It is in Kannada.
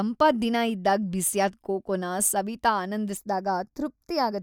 ತಂಪಾದ್ ದಿನ ಇದ್ದಾಗ್ ಬಿಸಿಯಾದ್ ಕೊಕೊನ ಸವಿತಾ ಆನಂದಿಸ್ದಾಗ ತೃಪ್ತಿ ಆಗುತ್ತೆ.